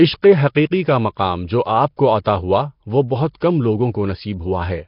عشق حقیقی کا مقام جو آپ کو عطا ہوا وه بہت کم لوگوں کو نصیب ہوا ہے۔